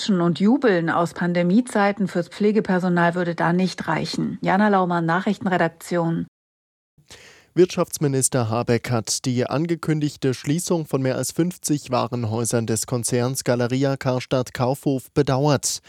und Jubeln aus Pandemiezeiten fürs Pflegepersonal würde da nicht reichen. Jana Laumann, Nachrichtenredaktion. Wirtschaftsminister Habeck hat die angekündigte Schließung von mehr als 50 Warenhäusern des Konzerns Galeria Karstadt Kaufhof bedauert.